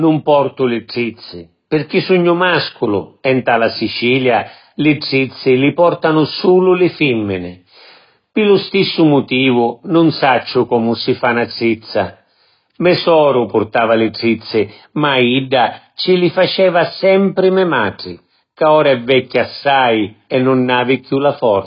nun portu li trizzi pirchì sugnu màsculu e nta la Sicilia li trizzi li portanu sulu li fìmmini. Pi lu stissu mutivu, nun sacciu comu si fa na trizza. Me soru purtava li trizzi, ma a idda ci li faceva sempri me matri ca ora è vecchia assai e nun havi chiù la